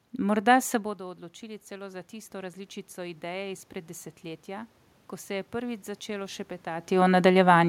Morda se bodo odločili celo za tisto različico ideje izpred desetletja, ko se je prvič začelo šepetati o nadaljevanju.